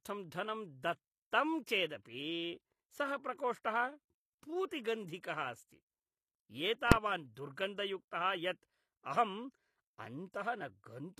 धनं दत्तं चेदपि, सः प्रकोष्ठः पूतिगन्धिकः अस्ति, एतावान् दुर्गन्धयुक्तः यत् अहम् अन्तः न गन्तुम्